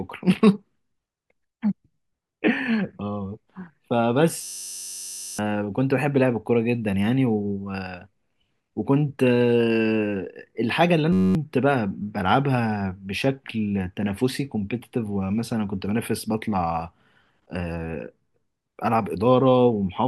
شكرا اه فبس فكنت بحب لعب الكورة جدا يعني و... وكنت آه، الحاجة اللي أنا كنت بقى بلعبها بشكل تنافسي كومبيتيتيف ومثلا كنت بنافس بطلع آه، ألعب إدارة ومحافظة